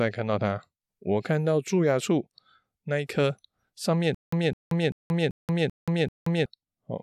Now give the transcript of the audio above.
再看到他，我看到蛀牙处那一颗上面哦。